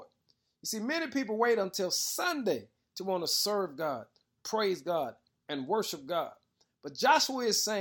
You see, many people wait until Sunday to want to serve God, praise God, and worship God. But Joshua is